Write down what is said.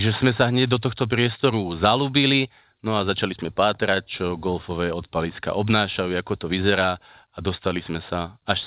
sme sa hneď do tohto priestoru zalúbili, no a začali sme pátrať, čo golfové odpaliska obnášajú, ako to vyzerá a dostali sme sa až